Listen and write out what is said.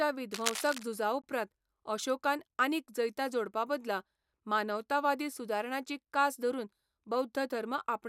विध्वंसक झुजाउपरांत अशोकान आनीक जैतां जोडपाबदला मानवतावादी सुदारणांची कास धरून बौध्द धर्म